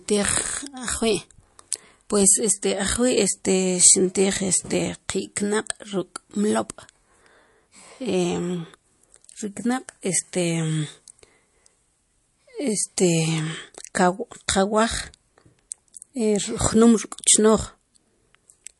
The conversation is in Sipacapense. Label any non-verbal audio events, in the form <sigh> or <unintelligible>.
ajw'i pues este ajw'i este xintij este k'i knaq' ruk' mlob' <unintelligible> ri knaq' este este qawuaj jnum ruk' chinoj